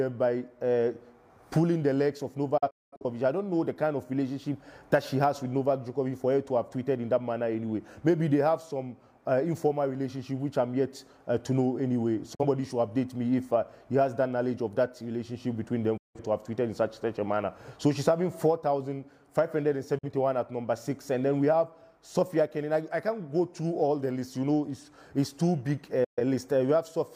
by pulling the legs of Novak Djokovic. I don't know the kind of relationship that she has with Novak Djokovic for her to have tweeted in that manner anyway. Maybe they have some uh, informal relationship which I'm yet uh, to know anyway. Somebody should update me if uh, he has that knowledge of that relationship between them to have tweeted in such such a manner. So she's having 4,571 at number six, and then we have Sofia Kenin. I, I can't go through all the list. You know, it's, it's too big uh, a list. Uh, you have Sof